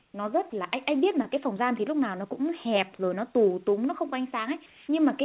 nó rất là anh anh biết mà cái phòng giam thì lúc nào nó cũng hẹp rồi nó tù túng nó không có ánh sáng ấy nhưng mà cái